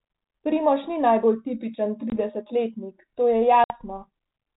Primož ni najbolj tipičen tridesetletnik, to je jasno.